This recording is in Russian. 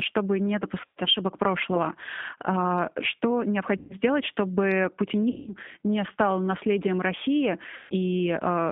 чтобы не допускать ошибок прошлого. А, что необходимо сделать, чтобы путинизм не стал наследием России и э,